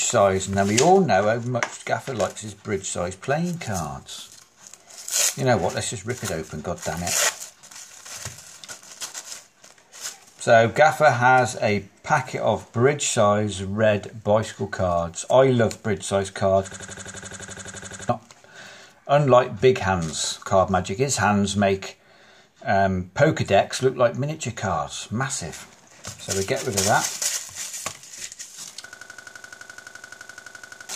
size. Now we all know how much Gaffer likes his bridge size playing cards. You know what, let's just rip it open, god damn it. So Gaffer has a packet of bridge size red bicycle cards. I love bridge size cards because Not Unlike big hands, Card Magic, his hands make um, poker decks look like miniature cards. Massive. So we get rid of that.